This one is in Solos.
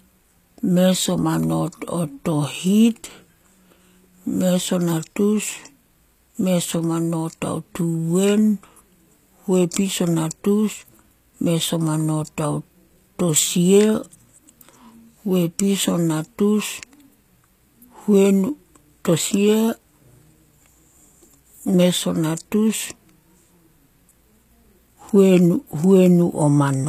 mes o manot ao tohit, mes o natus mes o manot ao tuwen, huepis o natus mes o manot ao tosia, mes o natus huenu- huenu o manot.